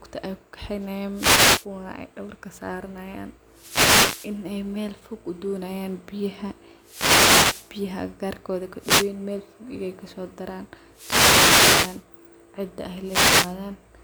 lugta aay kukaxeynayan midkuwaan dawarka saraanayan in ay meel foog u doonayan biyaha ay biyaha agagarkodha ka daween meel biyo ay kasodaran soo gadhaan cida ay laa imadhan